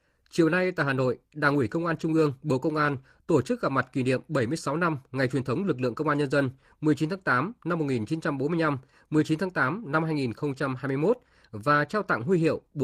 Chiều nay tại Hà Nội, Đảng ủy Công an Trung ương, Bộ Công an tổ chức gặp mặt kỷ niệm 76 năm Ngày truyền thống lực lượng Công an nhân dân 19 tháng 8 năm 1945, 19 tháng 8 năm 2021 và trao tặng huy hiệu